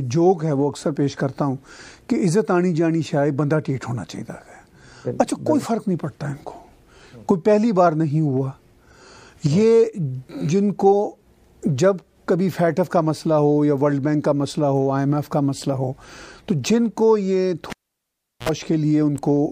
joke है वो अक्सर पेश करता हूँ कि इज़्ज़त आनी जानी शायद बंदा टेट होना चाहिए अच्छा कोई फ़र्क नहीं पड़ता इनको कोई पहली बार नहीं हुआ ये जिनको जब कभी फैटफ का मसला हो या वर्ल्ड बैंक का मसला हो आईएमएफ का मसला हो तो जिनको ये वॉश के लिए उनको